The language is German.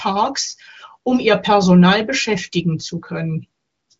„Park’s“, um ihr Personal beschäftigen zu können.